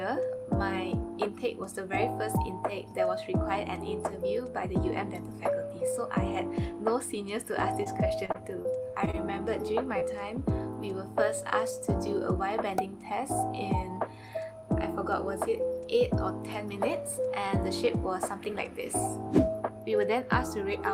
year, my intake was the very first intake that was required an interview by the UM dental faculty, so I had no seniors to ask this question to. I remember during my time, we were first asked to do a wire bending test in, I forgot, was it 8 or 10 minutes? And the shape was something like this. We were then asked to rate our